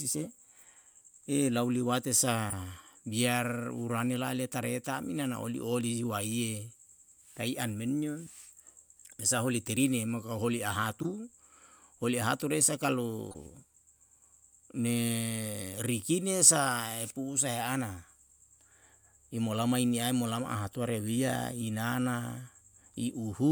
se lau liwate sa biar urane lae leta reta mina na oli oli i waiye tai an menio mesa holi terine mo kalu holi a hatu oli a hatu resa kalu nerikine sa pu'u sae heana i molamai niae molama ahatua rewiya i nana i